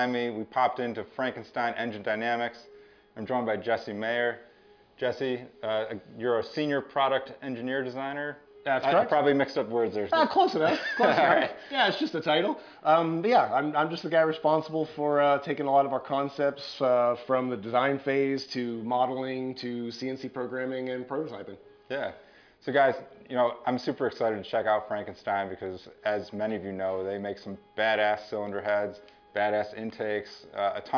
me, we popped into Frankenstein Engine Dynamics. I'm joined by Jesse Meagher. Jesse, uh, you're a senior product engineer designer. That's correct. I, probably mixed up words there. Ah, close enough. Close enough. Right. Yeah, it's just a title. Um, but yeah, I'm, I'm just the guy responsible for uh, taking a lot of our concepts uh, from the design phase to modeling to CNC programming and prototyping. Yeah. So guys, you know, I'm super excited to check out Frankenstein because as many of you know, they make some badass cylinder heads, badass intakes, uh, a ton